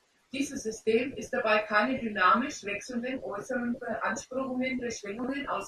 Dieses System ist dabei keinen dynamisch wechselnden äußeren Beanspruchungen durch Schwingungen